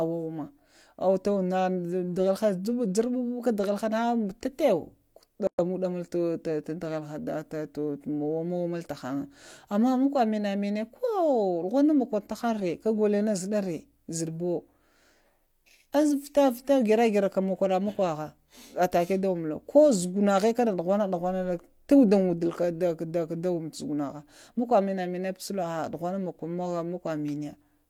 əwawa umə, nə daghəlhə juɓ-juɓ juɓa na jur-ɗuɗuka, ah warto tatawə gohəng ɗamutahaŋ, amma makwə məna məniya na, ko ɗughuna mokono tahaŋrə ma zuɗarə, zuɗubu amvita garə-garuka mokokona makwaha vəh atakə da wumzmulo, ko zughunahə kanə ɗughana-ɗughunarə tu wuɗat wuɗulo kə da wamz zugunsha, makwa məkwa mainaŋna tu puslo, ɗughunə mokononə ni